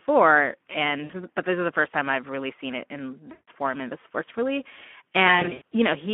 before and is but this is the first time I've really seen it in form and this forcefully. And you know, he